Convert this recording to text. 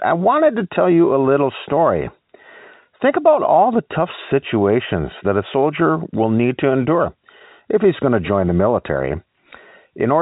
I wanted to tell you a little story. Think about all the tough situations that a soldier will need to endure if he's going to join the military. In order